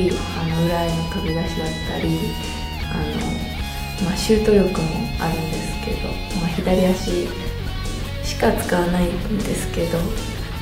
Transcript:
あの裏への飛び出しだったりあの、まあ、シュート力もあるんですけど、まあ、左足しか使わないんですけど、